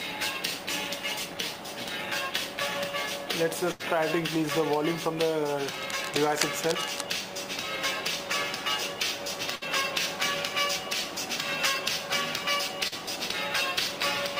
let's just try to increase the volume from the device itself